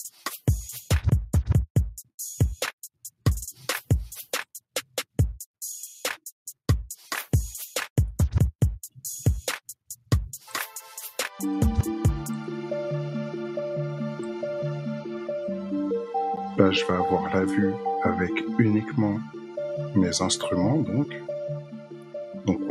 Là, je vais avoir la vue avec uniquement mes instruments, donc. Donc